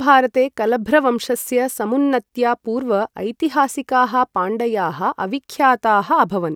भारते कलभ्र वंशस्य समुन्नत्या पूर्व ऐतिहासिकाः पाण्डयाः अविख्याताः अभवन्।